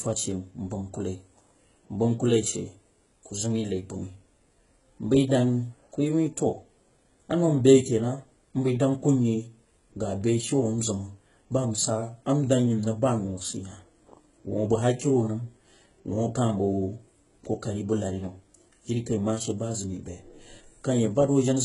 bnam ku nai namma ku naishe kan zam nai samah mba dan yeh kn yej a nan nzai ku zam nai samah mbəi dau yeh ku yeh a nan ku wuh, to a nzu nbai keh na ndang ku yeh qah beshu nba nsah nyeh nrig ban wuu seh hah wuu bang hakiro nam wuu kah bang kukure bu lari nam jirikaimang a she ba zang mang bai ku kah yeh ban wuh jana